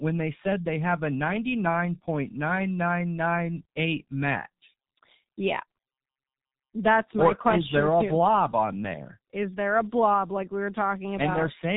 when they said they have a 99.9998 match? Yeah. That's my or question. Is there a blob on there? Is there a blob like we were talking about? And they're saying